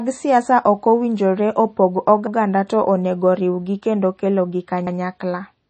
siasa okowinjore opog oganda to onego oriw gi kendo kelo gi kanyakla.